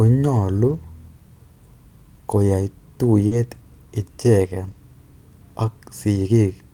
konyolu koyai tuyet icheket ak sikiik